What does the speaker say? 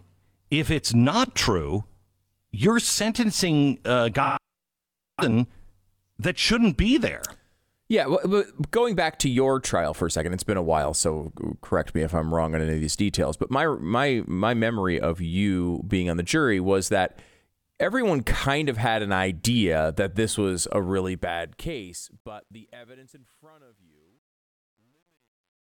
If it's not true, you're sentencing a uh, guy that shouldn't be there. Yeah, going back to your trial for a second, it's been a while, so correct me if I'm wrong on any of these details. But my my my memory of you being on the jury was that everyone kind of had an idea that this was a really bad case, but the evidence in front of you limited you